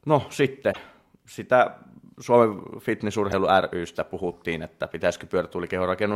no sitten sitä Suomen fitnessurheilu rystä puhuttiin, että pitäisikö pyörätuolikehonrakennus